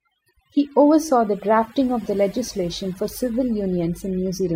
He oversaw the drafting of the legislation for civil unions in New